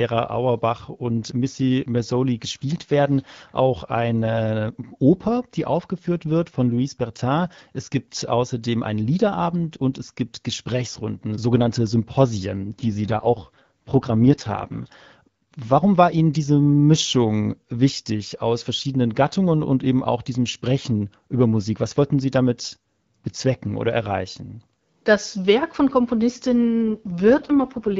Lehrer Auerbach und Missy Mersoli gespielt werden, auch eine Oper, die aufgeführt wird von Louise Bertin. Es gibt außerdem einen Liederabend und es gibt Gesprächsrunden, sogenannte Symposien, die sie da auch programmiert haben. Warum war Ihnen diese Mischung wichtig aus verschiedenen Gattungen und eben auch diesem Sprechen über Musik? Was wollten Sie damit bezwecken oder erreichen? Das Werk von Komponistinnen wird immer